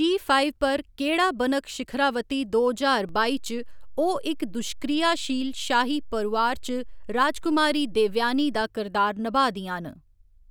जी five पर केह्‌‌ड़ा बनग शिखरावती दो ज्हार बाई च ओह्‌‌ इक दुष्क्रियाशील शाही परोआर च राजकुमारी देवयानी दा किरदार नभाऽ दियां न।